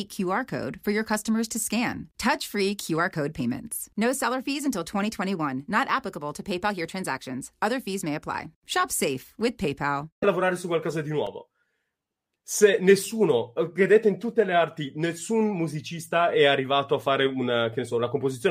QR code for your customers to scan. Touch free QR code payments. No seller fees until 2021. Not applicable to PayPal here transactions. Other fees may apply. Shop safe with PayPal. Lavorare su qualcosa di nuovo. Se nessuno, credete in tutte le arti, nessun musicista è arrivato a fare una, che ne so, una composizione,